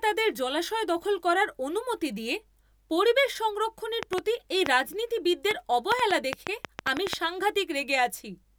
জলাশয় দখল করার অনুমতি দিয়ে পরিবেশ সংরক্ষণের প্রতি এই রাজনীতিবিদের অবহেলা দেখে আমি সাঙ্ঘাতিক রেগে আছি।